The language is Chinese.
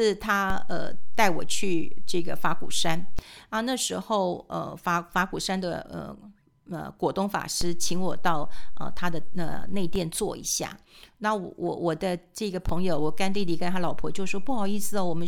他呃。带我去这个法鼓山，啊，那时候呃，法法鼓山的呃呃果东法师请我到呃他的那内殿坐一下。那我我我的这个朋友，我干弟弟跟他老婆就说不好意思哦，我们